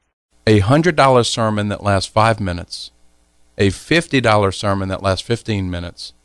a $100 sermon that lasts five minutes, a $50 sermon that lasts 15 minutes,